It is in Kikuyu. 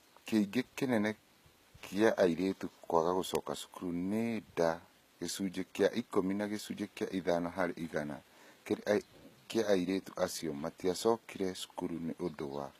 kĩngĩ kĩnene gĩa airĩtu kwaga gũcoka cukuru nĩ nda gĩcunjĩ kĩa ikũmi na gĩcunjĩ kĩa ithano harĩ igana kĩa airĩtu acio matiacokire cukuru nĩ ũndũ wa